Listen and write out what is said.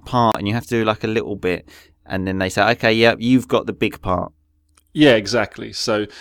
part, and you have to do like a little bit and then they say, okay, yeah, you've got the big part. Yeah, exactly. So